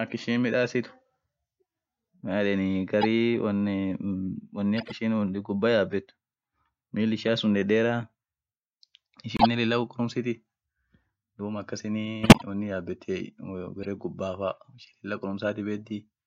ak ishin midasit maedenii garii woni-woni ak ishin gubba yabet, mil ishian sun dedeera ishinen lilla kukurumsiti duum akasinii woni yabetiey bare gubaa fa, ishin lilla kurumsati beedi,